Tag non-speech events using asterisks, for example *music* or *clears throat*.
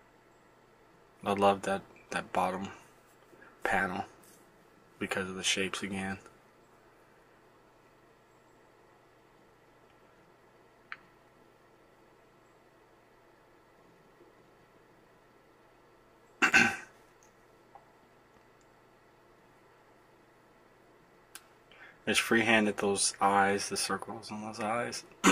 I love that that bottom panel because of the shapes again. Just *clears throat* freehand at those eyes, the circles on those eyes,